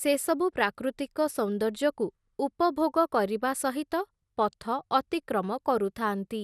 ସେସବୁ ପ୍ରାକୃତିକ ସୌନ୍ଦର୍ଯ୍ୟକୁ ଉପଭୋଗ କରିବା ସହିତ ପଥ ଅତିକ୍ରମ କରୁ ଥାଆନ୍ତି ।